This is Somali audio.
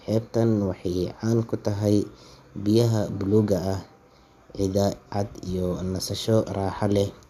Xeebtan waxay caan ku tahay biyaha buluugga ah, ciidda cad iyo nasasho raaxo leh.